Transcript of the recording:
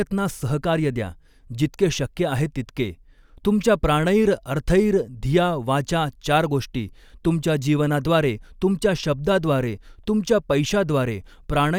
प्रयत्नास सहकार्य द्या, जितके शक्य आहे तितके, तुमच्या प्राणैर अर्थैर धिया वाचा चार गोष्टी, तुमच्या जीवनाद्वारे तुमच्या शब्दाद्वारे तुमच्या पैशाद्वारे, प्राणैर